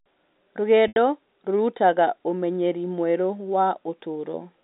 Rũgendo rũrutagaũmenyeri mwerũ wa ũtũũro.